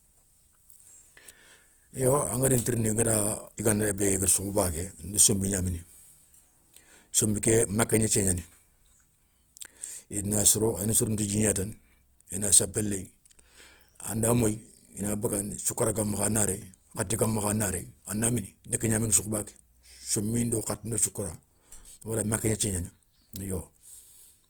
Yo anga di tirindi nga da yigandé bé yiga soukhouba ké ndi sombi nia mini sombi ké, maka niéthié niani, yo i na soro, ani sorono ti dji nia tane ina sapé léy anda moy ina bagandi soukara ga makha, ana réy khati, ga makha ana réy ana mini ndi ké nia mini soukhouba ké, sombi ndo khati ndo soukara wala maka niéthié niani yo.